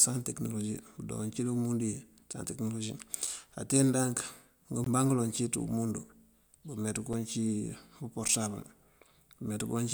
saŋ tekënologi. Bunjooncí dí umundu wí saŋ tekënologi. Á tee ndank ibaŋ iloŋ ací ţí umundu bëmeeţ koowí uncí uporëtabël bëmeeţ koowun cí